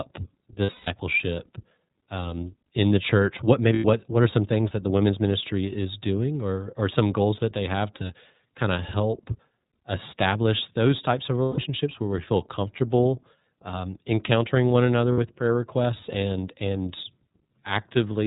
discipleship um, in the church? What maybe what what are some things that the women's ministry is doing or or some goals that they have to kind of help establish those types of relationships where we feel comfortable um, encountering one another with prayer requests and and actively